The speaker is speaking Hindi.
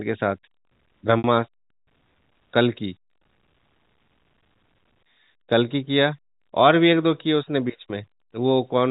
के साथ ब्रह्मा कल्कि कल्कि किया और भी एक दो किए उसने बीच में वो कौन